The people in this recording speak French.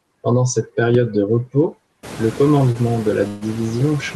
Pendant cette période de repos, le commandement de la division